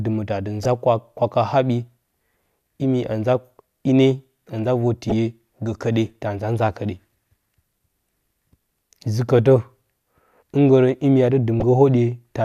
dɨmə ta dɨ ta dɨ nza kwaka haɓye imi a nza ine a nza vor tiye gə kəɗe ta nzaa nza kəɗe, zu hɨngərən imi adɨ dɨmgə hwoɗye ta